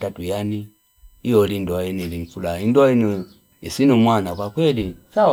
tatuyani. Iyo ilindwaini ilinifula. Indwaini isinumana wakakweli. Sawa